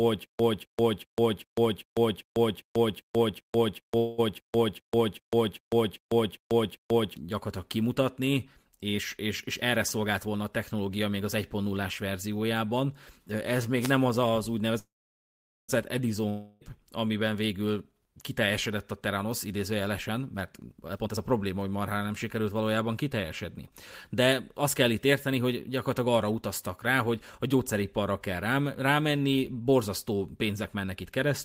hogy gyakorlatilag kimutatni, és, és, és erre szolgált volna a technológia még az 1.0-ás verziójában. Ez még nem az az úgynevezett Edison amiben végül kiteljesedett a Teranos idézőjelesen, mert pont ez a probléma, hogy marhán nem sikerült valójában kiteljesedni. De azt kell itt érteni, hogy gyakorlatilag arra utaztak rá, hogy a gyógyszeriparra kell rám, rámenni, borzasztó pénzek mennek itt keresztül,